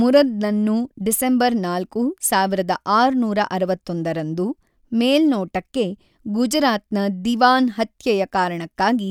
ಮುರದ್‌ ನನ್ನು ಡಿಸೆಂಬರ್ ನಾಲ್ಕು, ಸಾವಿರದ ಆರುನೂರ ಅರವತ್ತೊಂದರಂದು, ಮೇಲ್ನೋಟಕ್ಕೆ, ಗುಜರಾತ್ ನ ದಿವಾನ್ ಹತ್ಯೆಯ ಕಾರಣಕ್ಕಾಗಿ